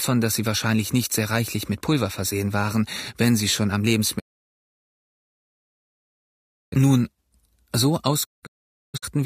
davon, dass sie wahrscheinlich nicht sehr reichlich mit Pulver versehen waren, wenn sie schon am Lebensmittel Nun, so ausgerüstet machten